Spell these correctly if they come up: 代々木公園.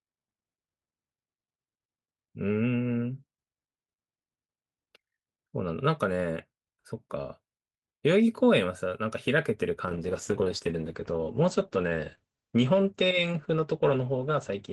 うーん。そうなんだ。なんかね、そっか。代々木公園はさ、なんか開けてる感じがすごいしてるんだけど、もうちょっとね、日本庭園風のところの方が最近